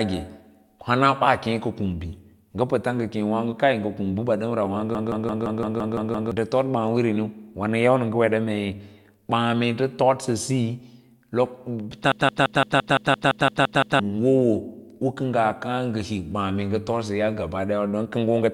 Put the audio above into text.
dage hana ka ɓaa kem ka kungg bi kə pəts kēā waãgo kai ngə pəts ngə kung bəba ɗəmra waago nɗə foo baã wiriníu wâ nən yau nə weɗa mee ɓaã me ndə tod sə sayi wowo u kəngaa kaã ngə húk ɓaã me ngə too siya gabadaya don kə ngə wo ngə